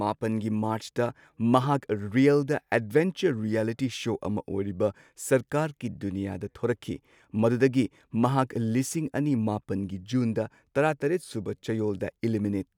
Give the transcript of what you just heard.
ꯃꯥꯄꯟꯒꯤ ꯃꯥꯔꯆꯇ ꯃꯍꯥꯛ ꯔꯤꯑꯦꯜꯗ ꯑꯦꯗꯚꯦꯟꯆꯔ ꯔꯤꯌꯦꯂꯤꯇꯤ ꯁꯣ ꯑꯃ ꯑꯣꯏꯔꯤꯕ ꯁꯔꯀꯥꯔ ꯀꯤ ꯗꯨꯅꯤꯌꯥꯗ ꯊꯣꯔꯛꯈꯤ, ꯃꯗꯨꯗꯒꯤ ꯃꯍꯥꯛ ꯂꯤꯁꯤꯡ ꯑꯅꯤ ꯃꯥꯄꯟꯒꯤ ꯖꯨꯟꯗ ꯇꯔꯥꯇꯔꯦꯠ ꯁꯨꯕ ꯆꯌꯣꯜꯗ ꯢꯂꯤꯃꯤꯅꯦꯠ